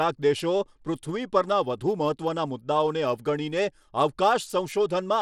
દેશો પૃથ્વી પરના વધુ મહત્ત્વના મુદ્દાઓને અવગણીને અવકાશ સંશોધનમાં